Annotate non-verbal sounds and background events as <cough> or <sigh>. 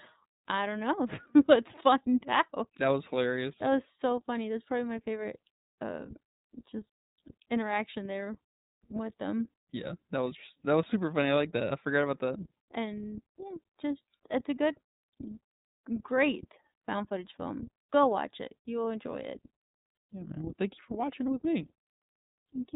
"I don't know. <laughs> Let's find out." That was hilarious. That was so funny. That's probably my favorite, uh, just interaction there with them. Yeah, that was that was super funny. I like that. I forgot about that. And yeah, just it's a good, great found footage film. Go watch it. You'll enjoy it. Yeah, man. Well, thank you for watching it with me. Thank